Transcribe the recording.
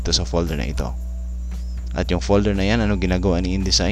sa folder na ito. At yung folder na yan, ano ginagawa ni InDesign?